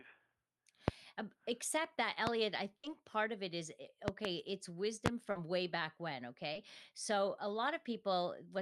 Um, except that Elliot, I think part of it is okay, it's wisdom from way back when, okay? So a lot of people what's